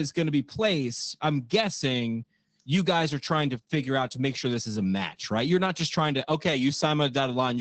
is going to be placed, I'm guessing you guys are trying to figure out to make sure this is a match, right? You're not just trying to, okay, you sign my dotted line,